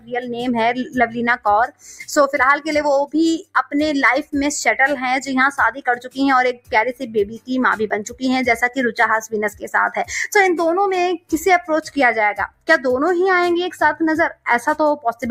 real name है लवलीना कौर सो फिलहाल के लिए वो भी अपने लाइफ में सेटल हैं जी हाँ शादी कर चुकी हैं और एक प्यारे से बेबी की माँ भी बन चुकी हैं जैसा कि रुचा हस्पिनस के साथ है सो इन दोनों में किसे अप्रोच किया जाएगा क्या दोनों ही आएंगे एक साथ साथ नज़र ऐसा तो पॉसिबल